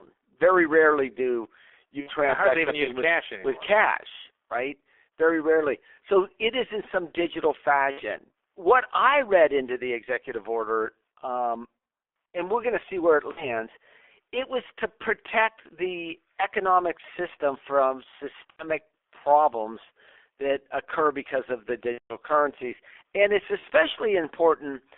very rarely do you transact even with cash, anymore. with cash, right? Very rarely. So it is in some digital fashion. What I read into the executive order, um, and we're going to see where it lands, it was to protect the economic system from systemic problems that occur because of the digital currencies. And it's especially important